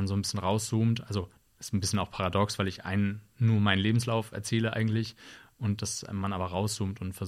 so ein bisschen rauszoomt. Also ist ein bisschen auch paradox, weil ich einen, nur meinen Lebenslauf erzähle eigentlich und dass ähm, man aber rauszoomt und